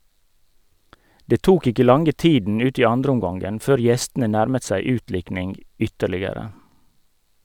Det tok ikke lange tiden ut i andreomgangen før gjestene nærmet seg utlikning ytterligere.